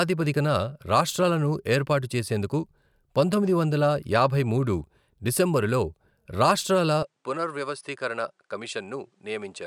ప్రాతిపదికన రాష్ట్రాలను ఏర్పాటు చేసేందుకు, పంతొమ్మిది వందల యాభై మూడు డిసెంబరులో రాష్ట్రాల పునర్వ్యవస్థీకరణ కమిషన్ను నియమించారు.